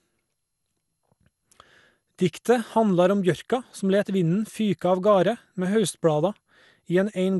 Diktet handlar om bjørka som let vinden fyka avgarde med haustblada i ein